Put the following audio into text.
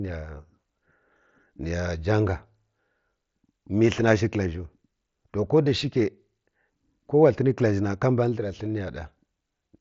ni ya danga mə hə na shi kəla zhiw to ko da shi ke ko wa hən kəla zhi na ka mban həra ni ya ɗa